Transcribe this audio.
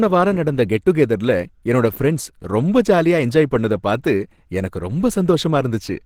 வாரம் நடந்த கெட் டு கெதர்ல என்னோட ஃபிரண்ட்ஸ் ரொம்ப ஜாலியா என்ஜாய் பண்ணத பாத்து எனக்கு ரொம்ப சந்தோஷமா இருந்துச்சி.